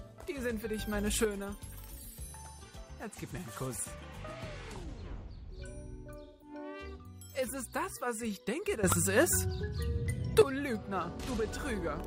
Die sind für dich, meine Schöne. Jetzt gib mir einen Kuss. Ist es das, was ich denke, dass es ist? Du Lügner, du Betrüger.